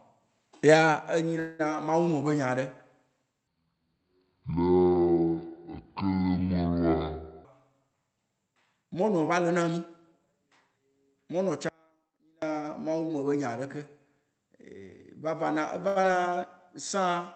Ta enyi na mawu me be nya ɖe. Le kele me loa, mɔnɔ va le ná mí Mɔnɔ tsã na mawu me be nya ɖe ke va va na. Eva na, sã,